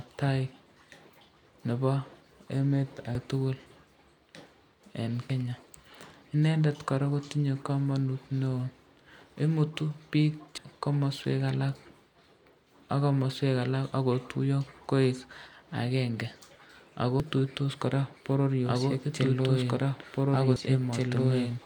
bandabtai nebo emet aketukul eng Kenya, inendet koraa kotinye kamanut neo ,imutu bik komaswek alak ak komaswek alak akotuyo koek akenge, ako ituitos koraa bororyoshek cheloen ,akot ematinwek